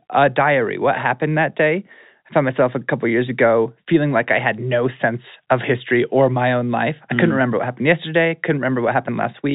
a diary. What happened that day? I found myself a couple years ago feeling like I had no sense of history or my own life. I mm. couldn't remember what happened yesterday, couldn't remember what happened last